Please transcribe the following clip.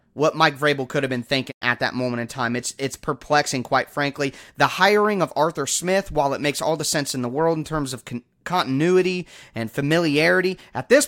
what Mike Vrabel could have been thinking at that moment in time. It's it's perplexing, quite frankly. The hiring of Arthur Smith, while it makes all the sense in the world in terms of con- continuity and familiarity at this